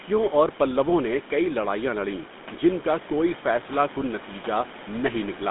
اور پلّووں نے کئی لڑائیاں لڑیں جن کا کوئی فیصلہ کُن نتیجہ نہیں نکلا۔